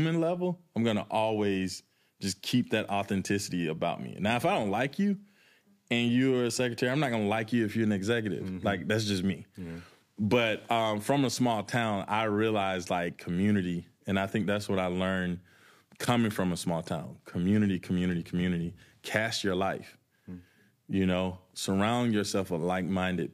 level, I'm gonna always just keep that authenticity about me. Now, if I don't like you and you're a secretary, I'm not gonna like you if you're an executive. Mm-hmm. Like, that's just me. Yeah. But um, from a small town, I realized like community. And I think that's what I learned coming from a small town, community, community, community, cast your life. You know, surround yourself with like-minded